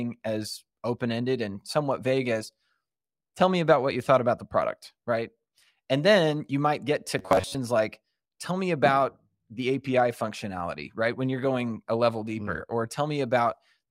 as open ended and somewhat vague as, tell me about what you thought about the product, right? And then you might get to questions like, tell me about the API functionality, right? When you're going a level hmm. deeper, mm-hmm. or tell me about